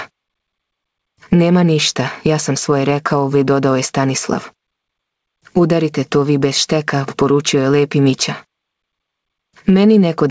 Nema ništa, ja sam svoje rekao, vi dodao je Stanislav. Udarite to vi bez šteka, poručio je Lepi Mića. Meni neko